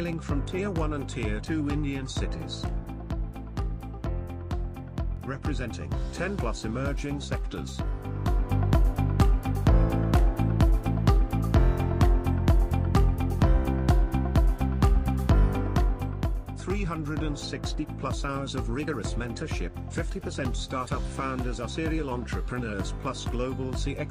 Hailing from tier 1 and tier 2 Indian cities representing 10 plus emerging sectors. Three hundred and sixty plus hours of rigorous mentorship. Fifty percent startup founders are serial entrepreneurs. Plus global CXO.